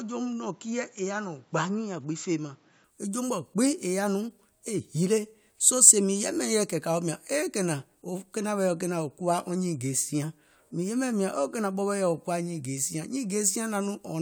joum nɔ̀ŋ kiiɛ̀ è yaȧ nɔŋ gbà nyùùŋ nyaŋ gbiŋ fèemȧŋ, e jo mɔ̀ɛ̀ gbiŋ è yaȧ nɔŋ e hìle, soo sèè mìŋ yɛmɛ̀iŋ yɛi kɛ̀ kȧ woò mìȧŋ e e kenȧŋ, wo kenȧŋ wɛɛ̀ kenȧŋ wɛɛ̀ kuwa nyiiŋ gèe siaŋ, mìŋ yɛmɛ̀ mìȧŋ ɓɔ wɛɛ̀ yɔ kuwa nyiiŋ gèe siaŋ, nyiiŋ ge siaŋ è naŋ